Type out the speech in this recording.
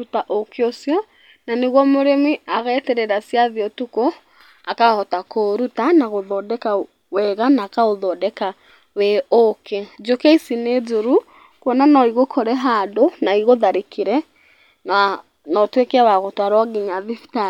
kũruta ũkĩ ũcio, na nĩguo mũrĩmi ageterera ciathiĩ ũtukũ akahota kũũruta na gũthondeka wega na akaũtondeka wĩ ũkĩ. Njũkĩ ici nĩ njũru kuona no igũkore handũ na igũtharĩkĩre, na na ũtuĩke wa gũtũrwo nginya thibitarĩ